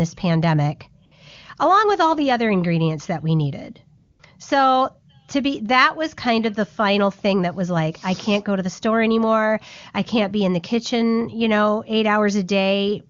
this pandemic, along with all the other ingredients that we needed. So to be that was kind of the final thing that was like I can't go to the store anymore. I can't be in the kitchen, you know, 8 hours a day